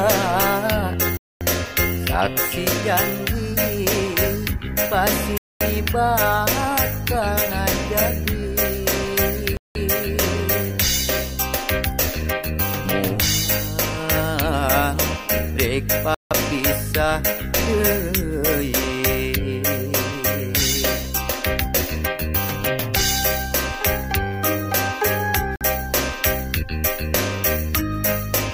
Saksi janji pasti bakal jadi Quan Papisa eh,